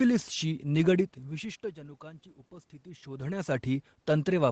सिफिलीसशी निगडीत विशिष्ट जनुकांची उपस्थिती शोधण्यासाठी तंत्रे